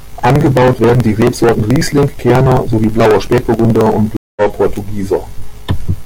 Angebaut werden die Rebsorten Riesling, Kerner sowie blauer Spätburgunder und Blauer Portugieser.